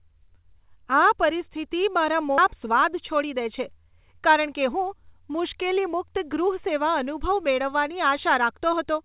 આ પરિસ્થિતિ મારા ખરાબ સ્વાદ છોડી દે છે, કારણ કે હું મુશ્કેલી મુક્ત ગૃહ સેવા અનુભવ મેળવવાની આશા રાખતો હતો.